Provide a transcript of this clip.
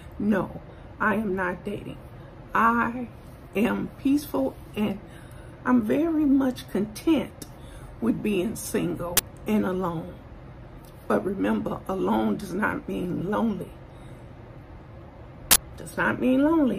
no, I am not dating. I am peaceful and I'm very much content with being single and alone. But remember, alone does not mean lonely. Does not mean lonely.